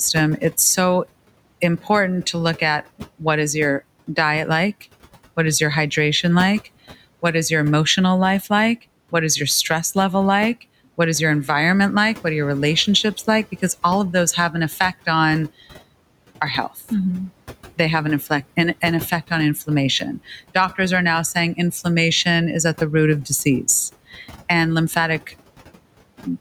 system, it's so important to look at what is your diet like what is your hydration like? What is your emotional life like? What is your stress level like? What is your environment like? What are your relationships like? Because all of those have an effect on our health. Mm-hmm. They have an, effect an, an effect on inflammation. Doctors are now saying inflammation is at the root of disease and lymphatic,